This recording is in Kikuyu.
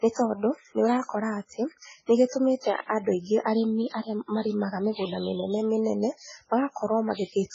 nĩtondũ, nĩũrakora atĩ, nĩgĩtũmĩte andũ aingĩ arĩmi arĩa marĩmaga mĩgũnda mĩnenemĩnene magakorwo magĩgĩtũmĩra